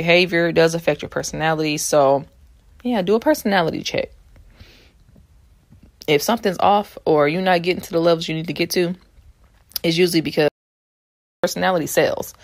behavior, does affect your personality. So, yeah, do a personality check. If something's off or you're not getting to the levels you need to get to, it's usually because personality sells.